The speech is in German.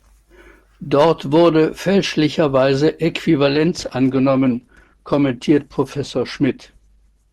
Dort wurde fälschlicherweise Äquivalenz angenommen, kommentiert Professor Schmidt.